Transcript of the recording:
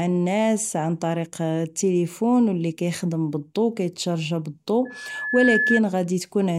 الناس عن طريق التلفون و اللي كيخدم بالضو و كيتشارجا بالضو ولكن غادي تكون